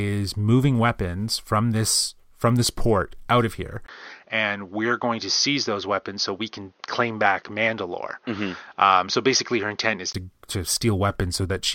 is moving weapons from this from this port out of here and we're going to seize those weapons so we can claim back Mandalore. Mm-hmm. Um, so basically, her intent is to to steal weapons so that she